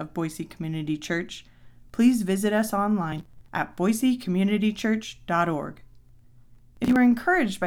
of Boise Community Church, please visit us online at boisecommunitychurch.org. If you were encouraged by